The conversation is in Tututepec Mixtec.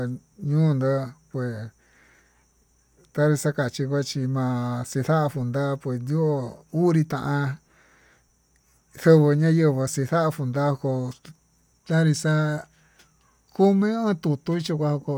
ñundá nde tanixakachí chinchema'a xixa ngundo pues ño'o hunrí tan xanguo ña'a yenguo xixa njuntá, koo tanixa'a komia tutu chikua